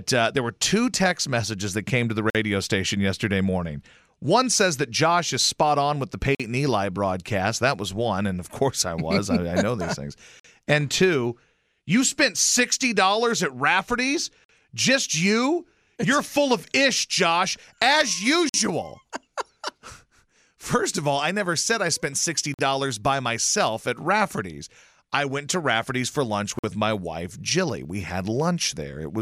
uh, there were two text messages that came to the radio station yesterday morning. One says that Josh is spot on with the Peyton Eli broadcast. That was one, and of course I was. I, I know these things. And two, you spent sixty dollars at Rafferty's. Just you. You're full of ish, Josh, as usual. First of all, I never said I spent $60 by myself at Rafferty's. I went to Rafferty's for lunch with my wife Jilly. We had lunch there. It